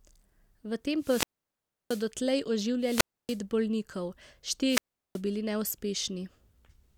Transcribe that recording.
V tem dotlej oživljali bolnikov, bili neuspešni.